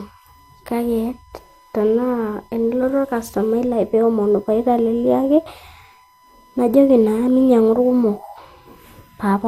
Kake tenaa tenelotu orkasomai lai peomonu paiteleliaki, najoki naa minyang'u irkumok, pa